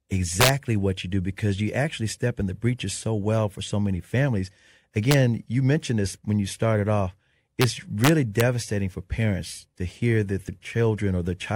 exactly what you do because you actually step in the breaches so well for so many families. Again, you mentioned this when you started off. It's really devastating for parents to hear that children or their